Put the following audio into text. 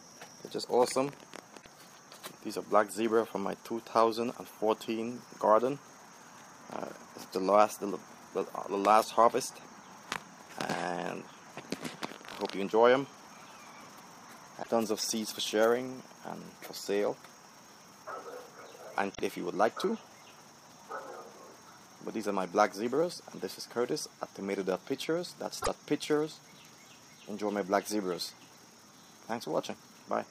they're just awesome. These are black zebra from my 2014 garden. Uh, it's the last, the, the, the last harvest, and I hope you enjoy them. I tons of seeds for sharing and for sale and if you would like to. But these are my black zebras, and this is Curtis at tomato.pictures. That's tomato.pictures. Enjoy my black zebras. Thanks for watching. Bye.